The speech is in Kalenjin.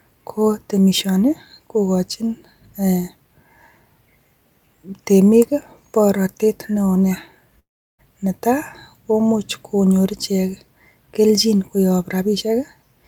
temisioni kokochin, e timik borotet newoo nia. Netai komuch konyoor ichek kelchin koyoob rabisiek